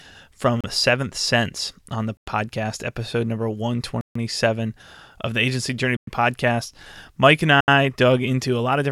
from Seventh Sense on the podcast, episode number 127 of the Agency Journey podcast. Mike and I dug into a lot of